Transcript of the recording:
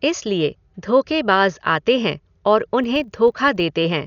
इसलिए, धोख़ेबाज़ आते हैं और उन्हें धोखा देते हैं।